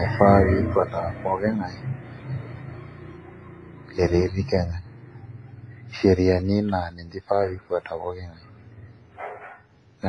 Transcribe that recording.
naifaa pee ifuata pooki ng'ae etaa etii Kenya, sheriani naa ninche ifaa pee ifuata pooki ng'ae ina